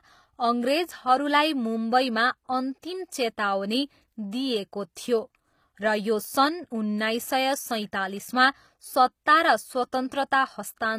अङ्ग्रेजहरूलाई मुम्बईमा अन्तिम चेतावनी दिइएको थियो र यो सन् उन्नाइस सय सैँतालिसमा सत्ता र स्वतन्त्रता